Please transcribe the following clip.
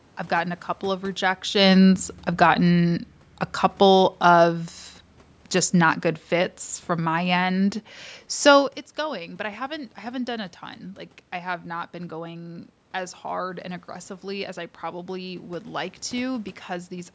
I've gotten a couple of rejections. I've gotten a couple of just not good fits from my end. So it's going, but I haven't I haven't done a ton. Like I have not been going as hard and aggressively as I probably would like to because these